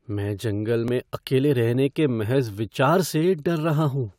मैं जंगल में अकेले रहने के महज विचार से डर रहा हूँ।